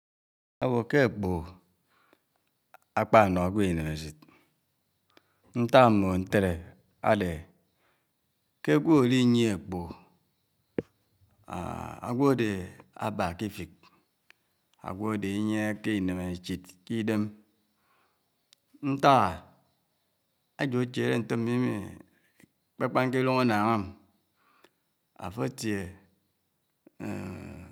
bò ké ákpògò ákpá nó ágwò inémésit, nták ámbòhò ntèdè ádè, ké ágwò ádè nyènè ákpògò ágwò ádè ábà kè ifik, ágwò ádè ĩnièhè inèmèchid kè idèm ntàk à áyò achĩele ntò mmĩ mi kpàkpàn k'idung ánnáng m, àfò tié